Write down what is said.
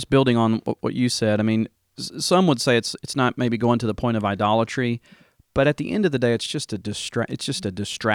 just building on what you said, I mean, some would say it's it's not maybe going to the point of idolatry, but at the end of the day it's just a distract. it's just a